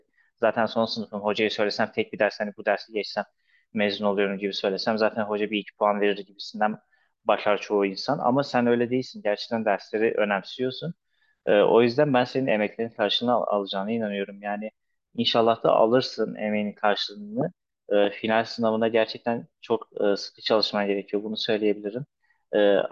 zaten son sınıfım hocaya söylesem tek bir ders hani bu dersi geçsem mezun oluyorum gibi söylesem zaten hoca bir iki puan verir gibisinden başlar çoğu insan. Ama sen öyle değilsin. Gerçekten dersleri önemsiyorsun. Ee, o yüzden ben senin emeklerin karşılığını al- alacağına inanıyorum. Yani inşallah da alırsın emeğinin karşılığını. Ee, final sınavına gerçekten çok e, sıkı çalışman gerekiyor. Bunu söyleyebilirim. Ee,